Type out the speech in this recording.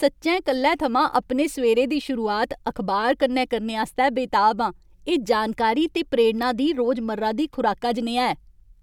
सच्चैं कल्लै थमां अपने सवेरे दी शुरुआत अखबार कन्नै करने आस्तै बेताब आं। एह् जानकारी ते प्रेरणा दी रोजमर्रा दी खुराका जनेहा ऐ।